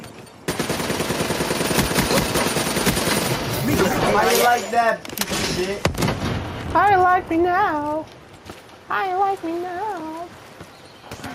I like that piece of shit. I like me now. I like me now.